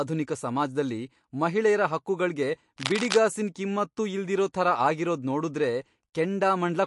ಆಧುನಿಕ ಸಮಾಜ್ದಲ್ಲಿ ಮಹಿಳೆಯ್ರ ಹಕ್ಕುಗಳ್ಗೆ ಬಿಡಿಗಾಸಿನ್ ಕಿಮ್ಮತ್ತೂ ಇಲ್ದಿರೋ ಥರ ಆಗಿರೋದ್ ನೋಡುದ್ರೆ ಕೆಂಡಾಮಂಡ್ಲ